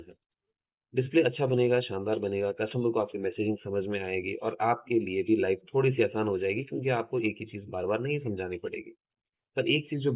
है डिस्प्ले अच्छा बनेगा शानदार बनेगा कस्टमर को आपकी मैसेजिंग समझ में आएगी और आपके लिए भी लाइफ थोड़ी सी आसान हो जाएगी क्योंकि आपको एक ही चीज़ बार बार नहीं समझानी पड़ेगी पर एक चीज़ जो